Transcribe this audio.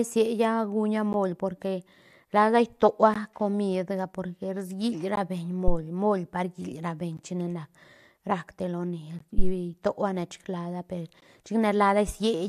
siella guña moil porque lasa itoa comidga porque sril ra beñ moil moil pa riil ra beñ china nac rac te loni i- itoane chic lasa per chicane rlasa siella